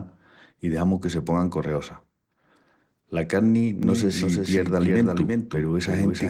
i dexamus que se pongan correosas. La carni no sé si pierda alimentu peru essa genti